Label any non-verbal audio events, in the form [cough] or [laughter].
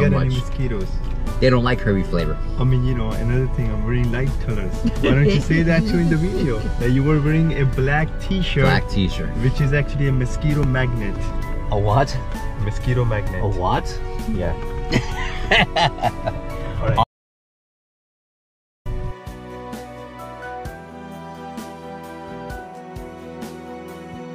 get much. Any mosquitoes. They don't like herby flavor. I mean, you know, another thing, I'm wearing light colors. Why don't you say that too in the video? [laughs] That you were wearing a black t-shirt. Black t-shirt. Which is actually a mosquito magnet. A what? Mosquito magnet. A what? Yeah. [laughs] right.